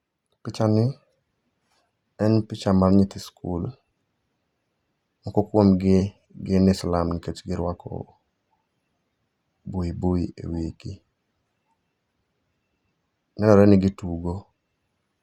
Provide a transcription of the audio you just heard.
Pichani en picha mar nyithi skul. Moko kuomgi gine slum nikech girwako buibui e wigi. Nenre ni gitugo